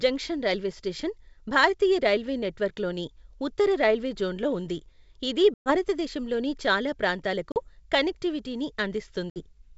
Junction railway station, భారతీయ railway నెట్వర్క్లోని ఉత్తర రైల్వే జోన్లో ఉంది, ఇది భారతదేశంలోని చాలా ప్రాంతాలకు కనెక్టివిటీని అందిస్తుంది.